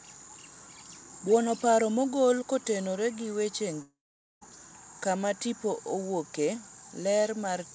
buono paro mogol kotenore gi weche kama tipo owuoke, ler mar